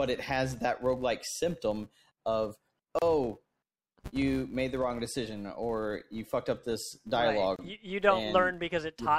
it has that roguelike symptom of, oh, you made the wrong decision or you fucked up this dialogue. Right. You, you, don't learn because it taught